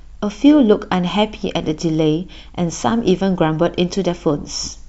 A few looked unhappy at the delay and some even grumbled into their phones